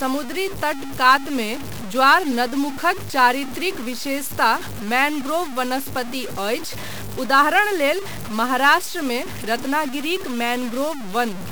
समुद्री तट कातमे ज्वार नदमुखक चारित्रिक विशेषता मैन्ग्रोव वनस्पति अछि, उदाहरण लेल महाराष्ट्रमे रत्नागिरीक मैन्ग्रोव वन।